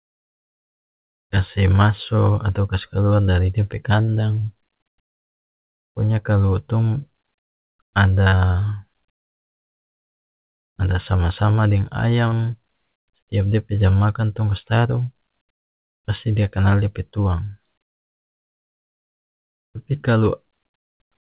kase maso atau kase kaluar dari dia pe kandang konya kalu tong ada-ada sama sama deng ayam stiap dia pe jam makang tong kas taru pasti dia kanal dia pe tuang tapi kalu